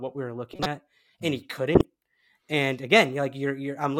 what we were looking at and mm. he couldn't and again like you're, you're i'm